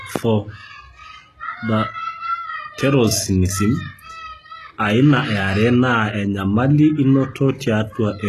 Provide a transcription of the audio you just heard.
Pseudohypoaldosteronism aina 2 naa enyamali einoto tiatua